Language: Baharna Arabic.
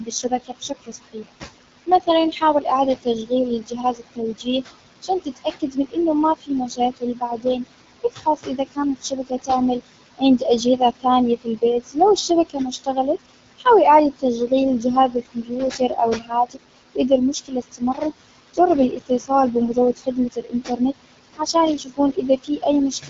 بالشبكة بشكل صحيح، مثلا حاول إعادة تشغيل الجهاز التوجيهي عشان تتأكد من إنه ما في مشاكل، بعدين إفحص اذا كانت الشبكة تعمل عندي اجهزة ثانية في البيت. لو الشبكة ما اشتغلت حاول اعادة تشغيل جهاز الكمبيوتر او الهاتف اذا المشكلة استمرت سبب الاتصال بمزود خدمة الانترنت عشان يشوفون اذا في اي مشكلة